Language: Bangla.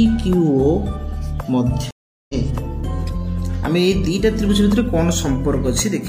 কিউ ও মধ্যে আমি এই দুইটা ত্রিভুজ ভিতরে কোন সম্পর্ক আছে দেখিবা